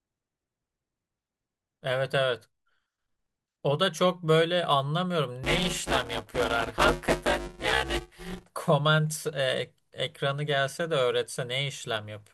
Evet evet. O da çok böyle anlamıyorum ne işlem yapıyorlar? ar- hakikaten yani comment e, ekranı gelse de öğretse ne işlem yapıyor